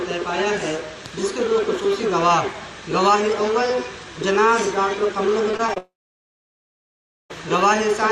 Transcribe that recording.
طے پایا ہے جس کے دو خصوصی گواہ گواہ اول جناب ڈاکٹر کمل خدا گواہ